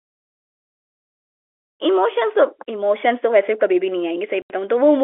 emotions तो emotions तो वैसे कभी भी नहीं आएंगे सही बताऊं तो वो